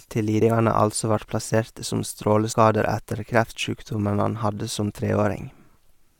til lidingane altså vart plasserte som stråleskader etter kreftsjukdommen han hadde som treåring.